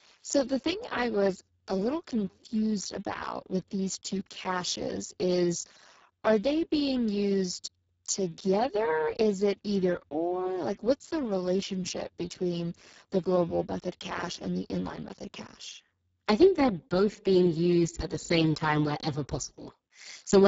So the thing I was a little confused about with these two caches is are they being used together? Is it either or? Like, what's the relationship between the global method cache and the inline method cache? I think they're both being used at the same time wherever possible. So,